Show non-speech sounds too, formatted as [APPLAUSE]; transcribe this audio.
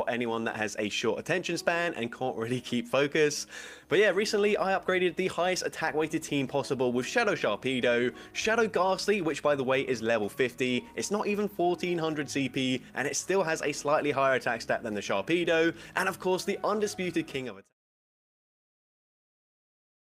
for anyone that has a short attention span and can't really [LAUGHS] keep focus. But yeah, recently I upgraded the highest attack weighted team possible with Shadow Sharpedo, Shadow Gastly which by the way is level 50, it's not even 1400 CP and it still has a slightly higher attack stat than the Sharpedo, and of course the undisputed king of attack, Attack Form Deoxys.